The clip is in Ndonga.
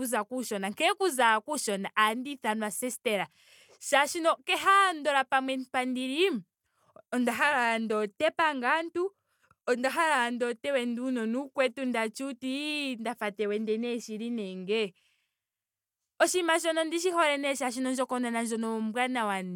kokuza kuushona nkene okuza ashike kuushona ohandi ithanwa sestera. Molwaashoka kehe ashike pamwe mboka ndili onda hala ashike ngeno otandi panga aantu. onda hala ashike ngeno otandi wende aanona uukwetu ndina uuti nda fa te wende shili nee ngee. oshinima shoka ondishi hole nee molwaashoka ondjokonona ndjoka ombwaanawa